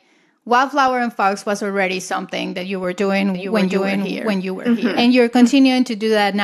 Wildflower and Fox was already something that you were doing when you were here, mm-hmm. and you're continuing to do that